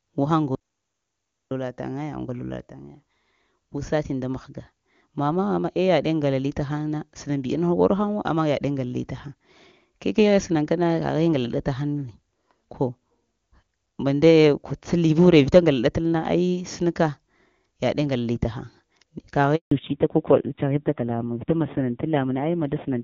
gu haŋg ngulolo ngalolato gu satin da manga mama madi yaɗe ngalahtaha na snanbi ina kar haŋgwo amma yaɗe ngala litahaŋ kakeghe snanka kaghe nglaɗa han ne koh til bule re vita ngladatal na ai tsnka yaɗe nglale tahaŋ kaghe stusteta ko kal stagheebla lamaŋ vita ma snante lamaŋna, aəh mada snantee